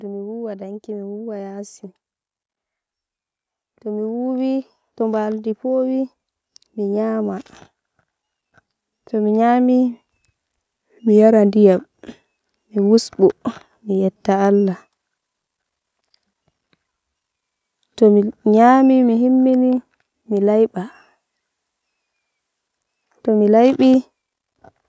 mi wuwa danki, mi wuwa Yasi to mi wuwi to baldi fowi, mi nyama tomi nyami mi yara ndiyam mi wusɓo, miyetta Allah tomi nyami mi himmini mi laiɓa. Tomi laiɓi